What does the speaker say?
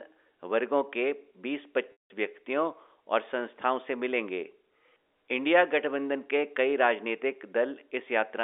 वर्गों के 20-25 व्यक्तियों और संस्थाओं से मिलेंगे इंडिया गठबंधन के कई राजनीतिक दल इस यात्रा